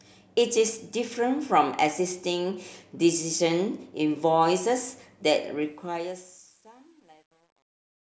it is different from existing invoices that requires some level of human